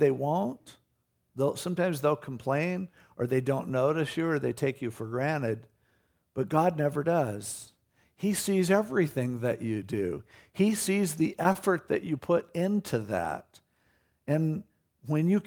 they won't, they'll, sometimes they'll complain, or they don't notice you, or they take you for granted, but God never does. He sees everything that you do, He sees the effort that you put into that. And when you